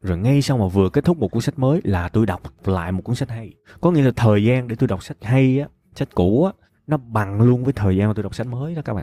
rồi ngay sau mà vừa kết thúc một cuốn sách mới là tôi đọc lại một cuốn sách hay có nghĩa là thời gian để tôi đọc sách hay á sách cũ á nó bằng luôn với thời gian mà tôi đọc sách mới đó các bạn